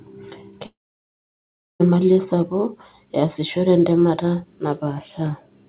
enyamali esapo easishore entemata napaasha.